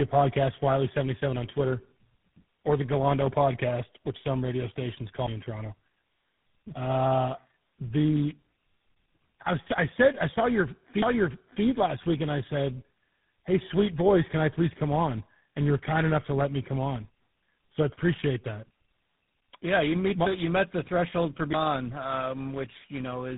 podcast, Wiley77 on Twitter, or the Galando podcast, which some radio stations call me in Toronto. Uh, the I was I said I saw your feed last week and I said, "Hey, sweet boys, can I please come on?" And you were kind enough to let me come on, so I appreciate that. Yeah, you meet that you met the threshold for being on, um, which you know is